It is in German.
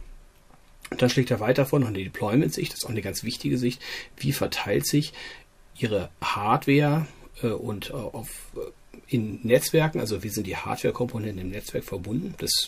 Und dann schlägt er weiter vor noch eine Deployment-Sicht, das ist auch eine ganz wichtige Sicht. Wie verteilt sich Ihre Hardware äh, und äh, auf äh, in Netzwerken, also wie sind die Hardware-Komponenten im Netzwerk verbunden? Das